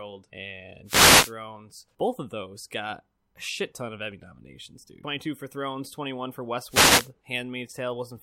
and Game of Thrones. Both of those got a shit ton of Emmy nominations, dude. 22 for Thrones, 21 for Westworld. Handmaid's Tale wasn't